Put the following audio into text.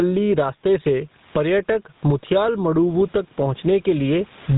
तल्ली रास्ते से, पर्यटक मुथियालमडुवु तक पहुंचने के लिए